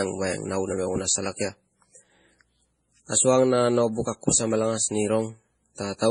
ang voiang nau name kun asalak ia. Asuang na no buk akus amalangas nirong ta